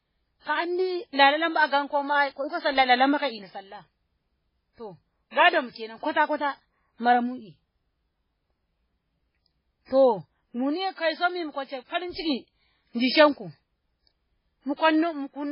Ka andi na lalamba gomko ai ko iko sallah lalamba ko idi sallah to gadommu kenan kota kota mara mu'i to muniye kauso mukolshe farin ciki dishenku mukonu- mukunneku